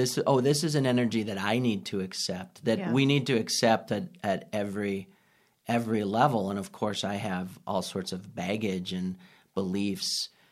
this oh this is an energy that i need to accept that yeah. we need to accept at, at every every level and of course i have all sorts of baggage and beliefs